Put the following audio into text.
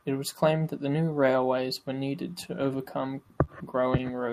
It was claimed that the new railways were needed to overcome growing road